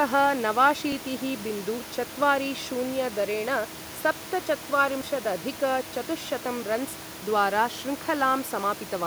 नवाशीतिः बिन्दु चत्वारि शून्य दरेण सप्तचत्वारिंशदधिक चतुःशतं रन्स् द्वारा श्रृङ्खलां समापितवान्।